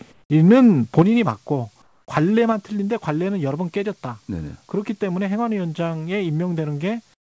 본인이 맞고 관례만 틀린데 관례는 여러 번 깨졌다. 네네. 그렇기 때문에 행안위원장에 임명되는 게